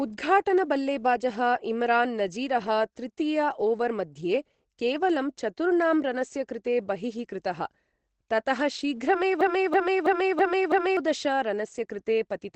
उद्घाटन बल्लेबाजः इमरान नजीरः तृतीय ओवर मध्ये केवलं चतुर्णां रनस्य कृते बहिः कृतः, ततः शीघ्रमेव त्रयोदश रनस्य कृते पतितः